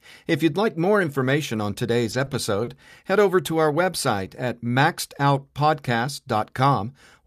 If you'd like more information on today's episode, head over to our website at maxedoutpodcast.com